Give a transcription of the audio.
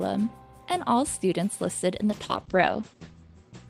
column and all students listed in the top row.